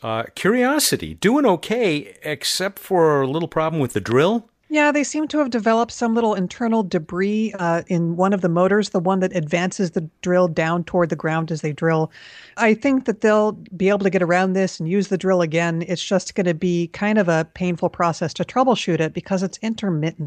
uh, Curiosity doing okay okay, except for a little problem with the drill. Yeah, they seem to have developed some little internal debris uh, in one of the motors, the one that advances the drill down toward the ground as they drill. I think that they'll be able to get around this and use the drill again. It's just going to be kind of a painful process to troubleshoot it because it's intermittent.